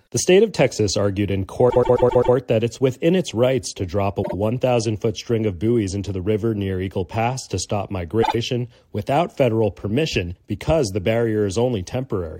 The state of Texas argued in court that it's within its rights to drop a 1,000 foot string of buoys into the river near Eagle Pass to stop migration without federal permission because the barrier is only temporary.